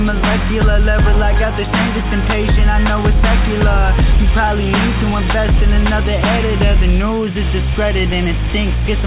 molecular level I got the strangest impatient, I know it's secular You probably need to invest in another editor The news is discredited and it stinks, get